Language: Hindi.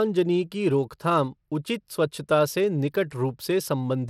गुहांजनी की रोक थाम उचित स्वच्छता से निकट रूप से संबंधित